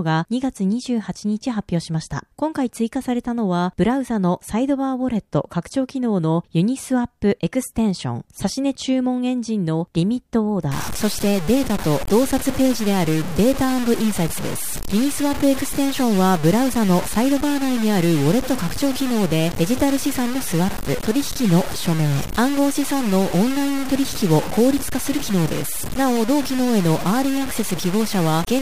が2月28日発表しました。今回追加されたのは、ブラウザのサイドバーウォレット拡張機能のユニスワップエクステンション、差し値注文エンジンのリミットオーダー、そしてデータと洞察ページであるデータインサイツです。ユニスワップエクステンションはブラウザのサイドバー内にあるウォレット拡張機能でデジタル資産のスワップ、取引の署名、暗号資産のオンライン取引を効率化する機能です。なお、同機能へのアーリーアクセス希望者は現